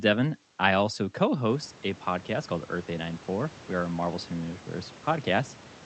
Devin. I also co host a podcast called Earth 894. We are a Marvel Cinematic Universe podcast.